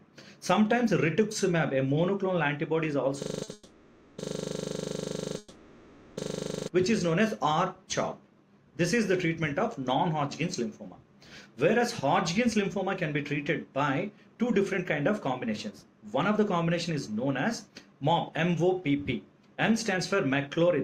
Sometimes rituximab, a monoclonal antibody is also which is known as R-CHOP. This is the treatment of non-Hodgkin's lymphoma. Whereas Hodgkin's lymphoma can be treated by two different kind of combinations. One of the combination is known as MOPP, M-O-P-P, M stands for mechlorethamine,